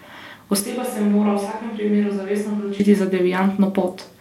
Oseba se mora v vsakem primeru zavestno odločiti za deviantno pot.